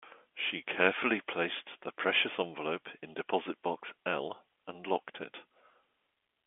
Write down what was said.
She carefully placed the precious envelope in deposit box L and locked it.